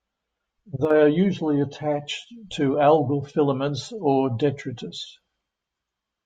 They are usually attached to algal filaments or detritus.